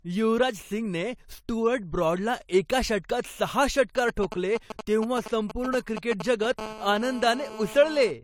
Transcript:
युवराज सिंगने स्टुअर्ट ब्रॉडला एका षटकात सहा षटकार ठोकले तेव्हा संपूर्ण क्रिकेट जगत आनंदाने उसळले.